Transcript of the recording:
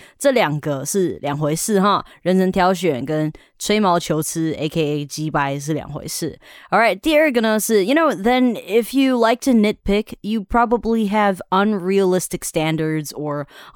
这两个是两回事哈。认真挑选跟们吹毛求疵 （A.K.A. 鸡掰）是两回事。All right，第二个呢是，you know then if you like to nitpick, you probably have unrealistic standards or